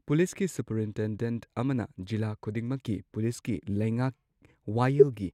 ꯄꯨꯂꯤꯁꯀꯤ ꯁꯨꯄꯔꯏꯟꯇꯦꯟꯗꯦꯟꯠ ꯑꯃꯅ ꯖꯤꯂꯥ ꯈꯨꯗꯤꯡꯃꯛꯀꯤ ꯄꯨꯂꯤꯁꯀꯤ ꯂꯩꯉꯥꯛ ꯋꯥꯌꯦꯜꯒꯤ